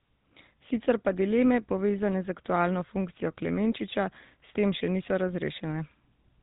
Sicer pa dileme, povezane z aktualno funkcijo Klemenčiča, s tem še niso razrešene.